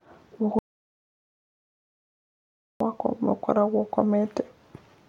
Mũgũnda mwaka ũmwe ũkoragwo ũkomete.